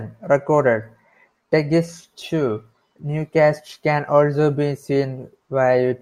recorded "Tagesschau" newscasts can also be seen via